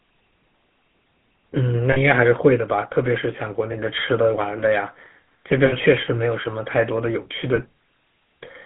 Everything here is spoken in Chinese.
嗯，那应该还是会的吧，特别是像国内的吃的玩儿的呀，这边确实没有什么太多的有趣的